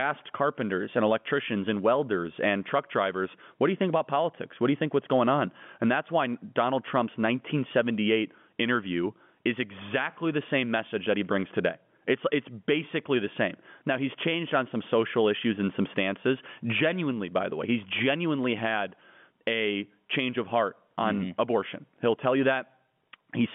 asked carpenters and electricians and welders and truck drivers, what do you think about politics? What do you think what's going on? And that's why Donald Trump's 1978 interview is exactly the same message that he brings today. It's it's basically the same. Now he's changed on some social issues and some stances. Genuinely, by the way, he's genuinely had a change of heart on mm-hmm. abortion. He'll tell you that he